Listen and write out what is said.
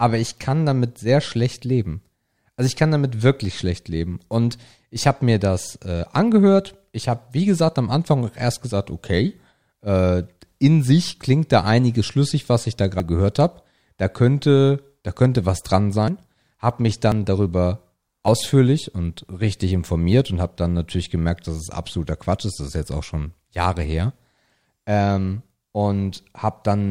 Aber ich kann damit sehr schlecht leben. Also ich kann damit wirklich schlecht leben. Und ich habe mir das äh, angehört. Ich habe, wie gesagt, am Anfang erst gesagt, okay, äh, in sich klingt da einiges schlüssig, was ich da gerade gehört habe. Da könnte, da könnte was dran sein habe mich dann darüber ausführlich und richtig informiert und habe dann natürlich gemerkt, dass es absoluter Quatsch ist. Das ist jetzt auch schon Jahre her. Ähm, und habe dann